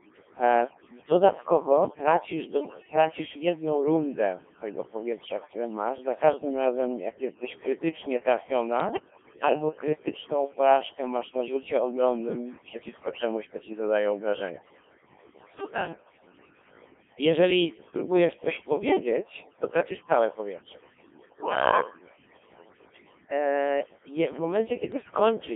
E, dodatkowo tracisz, doda tracisz jedną rundę tego powietrza, które masz, za każdym razem, jak jesteś krytycznie trafiona, albo krytyczną porażkę masz na rzucie obronnym przeciwko czemuś, co ci zadaje obrażenia. Super. Jeżeli spróbujesz coś powiedzieć, to tracisz całe powietrze. What? E, w momencie, kiedy skończy,